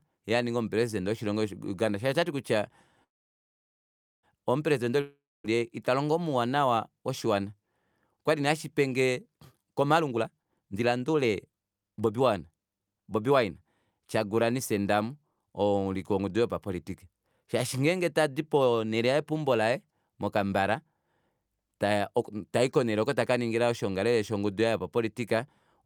yee aninge omupresident woshilongo osho uganda shaashi otati kutya omupresident oo eli italongo mouwanawa woshiwana okwali nee hashipenge komalungula ndilandule bobi wine oo eli omuwiliki wongudu yongudu yopapolitika shaashi ngeenge tadi ponele opo peumbo laye mo kampla tayi konele oko takaningila oshongalele shongudu yaye yopapolitika